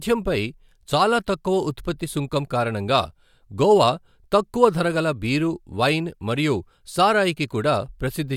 మద్యంపై చాలా తక్కువ ఉత్పత్తి సుంకం కారణంగా గోవా తక్కువ ధరగల బీరు, వైన్ మరియు సారాయికి కూడా ప్రసిద్ధి